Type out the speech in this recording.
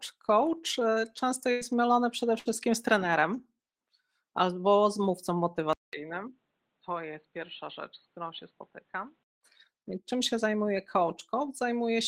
Coach e, często jest mylony przede wszystkim z trenerem albo z mówcą motywacyjnym. To jest pierwsza rzecz, z którą się spotykam. I czym się zajmuje coach? Coach zajmuje